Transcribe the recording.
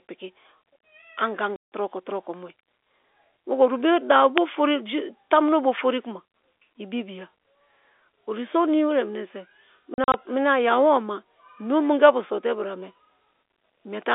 piki angaga turoko-turoko mue moku oribe tamunobe ofori kuma ịbịbia oriso nimi were sọ mina iyawomena ị mie omongiapu so te bra me mịe tẹ